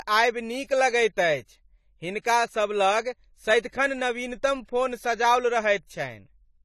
आयब नीक लगैत अछि। हिनका सबलग सदिखन नवीनतम फोन सजाओल रहैत छनि।